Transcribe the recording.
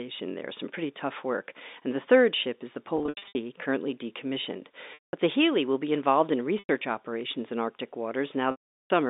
station there. Some pretty tough work. And the third ship is the Polar Sea, currently decommissioned. But the Healy will be involved in research operations in Arctic waters now summer